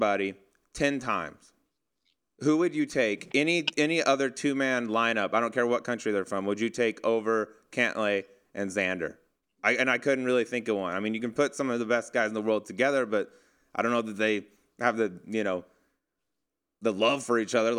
somebody 10 times, who would you take? Any any other two man lineup, I don't care what country they're from, would you take over Cantlay and Xander? I, and I couldn't really think of one. I mean, you can put some of the best guys in the world together, but I don't know that they have the, you know, the love for each other